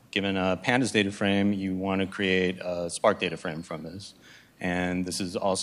Given a pandas data frame, you want to create a Spark data frame from this. And this is also